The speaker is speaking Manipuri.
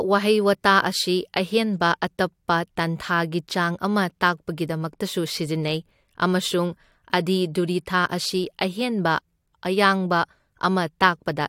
ꯋꯥꯍꯩ ꯋꯥꯇꯥ ꯑꯁꯤ ꯑꯍꯦꯟꯕ ꯑꯇꯞꯄ ꯇꯥꯟꯊꯥꯒꯤ ꯆꯥꯡ ꯑꯃ ꯇꯥꯛꯄꯒꯤꯗꯃꯛꯇꯁꯨ ꯁꯤꯖꯤꯟꯅꯩ ꯑꯃꯁꯨꯡ ꯑꯗꯤ ꯙꯨꯔꯤꯊꯥ ꯑꯁꯤ ꯑꯍꯦꯟꯕ ꯑꯌꯥꯡꯕ ꯑꯃ ꯇꯥꯛꯄꯗ